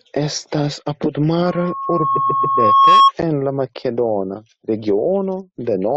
estas apudmara urbeto en la makedona regiono de